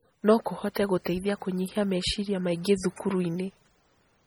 No kũhote gũteithia kũnyihia meciaria maingĩ thukuru-inĩ.